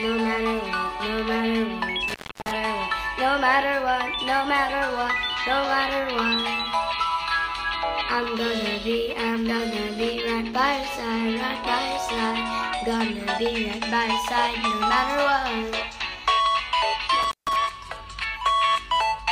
no matter what, no matter what, no matter what, no matter what, no matter what, no matter what. I'm gonna be, I'm gonna be right by your side, right by your side. Gonna be right by your side no matter what.